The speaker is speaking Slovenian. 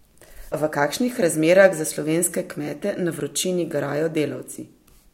V kakšnih razmerah za slovenske kmete na vročini garajo delavci?